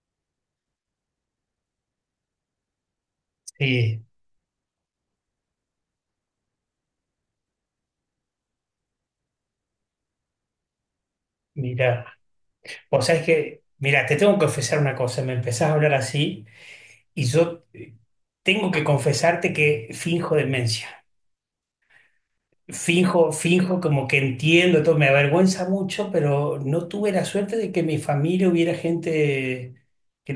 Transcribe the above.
sí, mira, vos sabés que, mira, te tengo que confesar una cosa, me empezás a hablar así y yo eh, tengo que confesarte que finjo demencia, finjo, finjo como que entiendo todo, me avergüenza mucho, pero no tuve la suerte de que en mi familia hubiera gente que